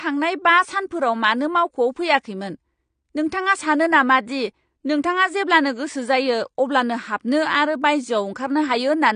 थांनाय बा सानफोराव मानो मावख'आव फैयाखैमोन? नोंथाङा सानो नामा दि नोंथाङा जेब्लानो गोसो जायो अब्लानो हाबनो आरो बायजोआव ओंखारनो हायो होननानै!